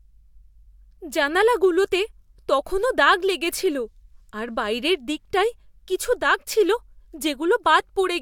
জানালাগুলোতে তখনও দাগ লেগে ছিল আর বাইরের দিকটায় কিছু দাগ ছিল যেগুলো বাদ পড়ে